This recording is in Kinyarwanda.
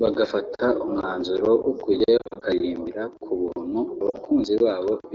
bagafata umwanzuro wo kujyayo bakaririmbira ku buntu abakunzi babo